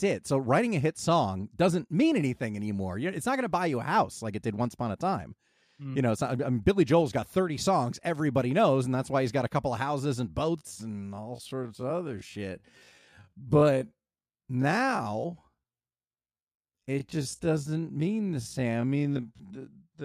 it. So writing a hit song doesn't mean anything anymore. It's not going to buy you a house like it did once upon a time. Mm. You know, it's not, I mean, Billy Joel's got 30 songs everybody knows, and that's why he's got a couple of houses and boats and all sorts of other shit. But now, it just doesn't mean the same. I mean, the, the,